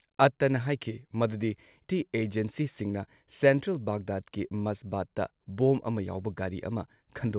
ꯑꯠꯇꯅ ꯍꯥꯏꯈꯤ ꯃꯗꯨꯗꯤ ꯑꯦꯖꯦꯟꯁꯤꯁꯤꯡꯅ ꯁꯦꯟꯇ꯭ꯔꯦꯜ ꯕꯥꯒꯗꯥꯗꯀꯤ ꯃꯁꯕꯥꯗ ꯕꯣꯝ ꯑꯃꯥ ꯌꯥꯎꯕ ꯒꯥꯔꯤ ꯑꯃꯥ